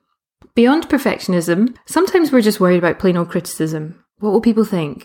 Beyond perfectionism, sometimes we're just worried about plain old criticism. What will people think?